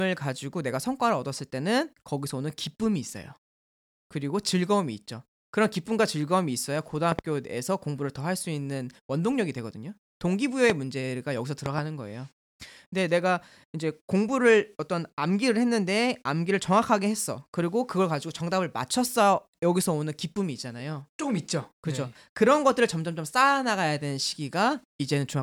가지고 내가 성과를 얻었을 때는 거기서 오는 기쁨이 있어요. 그리고 즐거움이 있죠. 그런 기쁨과 즐거움이 있어야 고등학교에서 공부를 더 할 수 있는 원동력이 되거든요. 동기부여의 문제가 여기서 들어가는 거예요. 네, 내가 이제 공부를 어떤 암기를 했는데 암기를 정확하게 했어. 그리고 그걸 가지고 정답을 맞췄어. 여기서 오는 기쁨이 있잖아요. 조금 있죠. 그죠. 네. 그런 것들을 점점점 쌓아나가야 되는 시기가 이제는 중학교